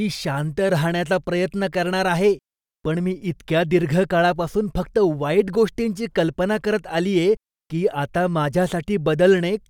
शांत राहण्याचा प्रयत्न करणार आहे, पण मी इतक्या दीर्घ काळापासून फक्त वाईट गोष्टींची कल्पना करत आलीये की माझ्यासाठी बदलणे